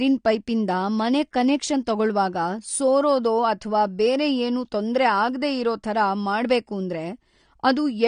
ನೀರಿನ್‌ ಪೈಪಿಂದ ಮನೆಗ್‌ ಕನೆಕ್ಷನ್‌ ತಗೊಳ್ವಾಗ ಸೋರೋದೋ ಅಥ್ವಾ ಬೇರೆ ಏನೂ ತೊಂದ್ರೆ ಆಗ್ದೇ ಇರೋ ಥರ ಮಾಡ್ಬೇಕೂಂದ್ರೆ ಅದು